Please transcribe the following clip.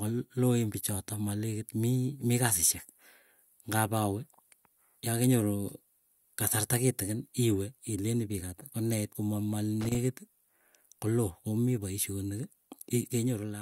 akoloen pichooto malekit mi mii kasisiek. Ngap awe yakenyoru kasarta kitikin iwee ilen ipikat koneit komanekiti koloo komii paisyoniki, kenyoru